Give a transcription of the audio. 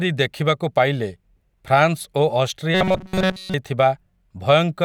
ଦେଖିବାକୁ ପାଇଲେ ଫ୍ରାନ୍ସ ଓ ଅଷ୍ଟ୍ରିଆ ମଧ୍ୟରେ ଚାଲିଥିବା ଭୟଙ୍କର